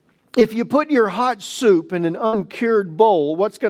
If you put your hot soup in an uncured bowl, what's going